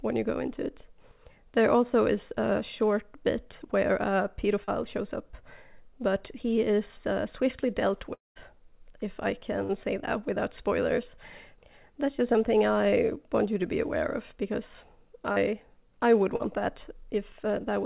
when you go into it. There also is a short bit where a pedophile shows up, but he is uh, swiftly dealt if I can say that without spoilers. That's just something I want you to be aware of because I I would want that if uh, that